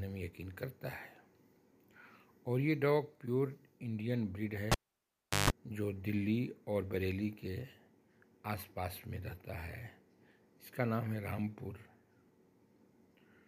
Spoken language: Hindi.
में यकीन करता है और ये डॉग प्योर इंडियन ब्रीड है जो दिल्ली और बरेली के आसपास में रहता है इसका नाम है रामपुर